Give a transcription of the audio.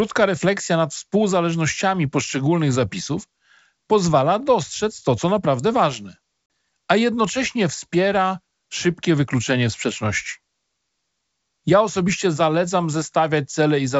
krótka refleksja nad współzależnościami poszczególnych zapisów pozwala dostrzec to, co naprawdę ważne, a jednocześnie wspiera szybkie wykluczenie sprzeczności. Ja osobiście zalecam zestawiać cele i